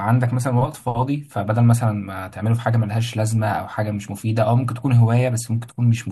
عندك مثلا وقت فاضي فبدل مثلا ما تعمله في حاجه ملهاش لازمه او حاجه مش مفيده او ممكن تكون هوايه بس ممكن تكون مش